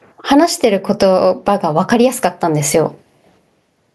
話してる言葉が分かりやすかったんですよ。